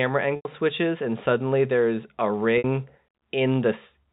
camera angle switches, and suddenly there's a ring in the